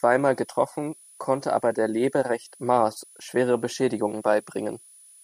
zweimal getroffen, konnte aber der "Leberecht Maass" schwere Beschädigungen beibringen.